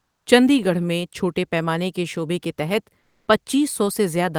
چندی گڑھ میں چھوٹے پیمانے کے شعبے کے تحت پچیس سو سے زیادہ